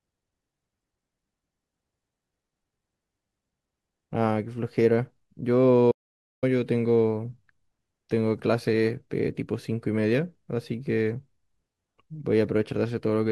Ah, qué flojera. Yo, yo tengo, tengo clases de tipo cinco y media, así que voy a aprovechar de hacer todo lo que